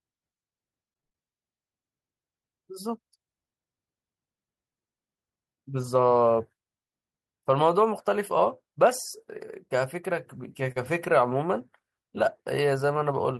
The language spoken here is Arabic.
بالظبط بالظبط فالموضوع مختلف اه بس كفكرة ك- كفكرة عموما لا هي زي ما انا بقول